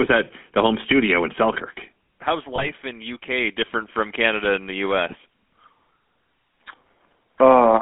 was at the home studio in Selkirk. How's life in UK different from Canada and the US? Uh,